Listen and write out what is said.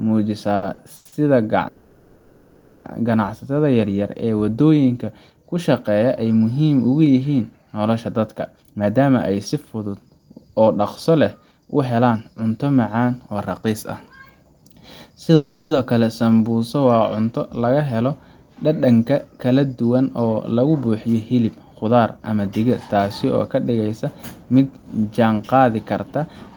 muujinaysaa sida ganacsatada yaryar ee waddooyinka ku shaqeeya ay muhiim ugu yihiin nolosha dadka, maadaama ay si fudud oo dhaqso leh u helaan cunto macaan oo raqiis ah. Sidoo kale, sambusa waa cunto laga helo dhadhanka kala duwan oo laga buuxiyo hilib, khudaar, ama digir, taasoo ka dhigaysa mid la jaanqaadi karta